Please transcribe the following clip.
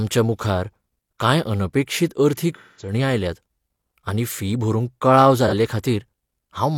आमच्या मुखार कांय अनपेक्षीत अर्थीक आयल्यात आनी फी भरूंक कळाव जाल्लेखातीर हांव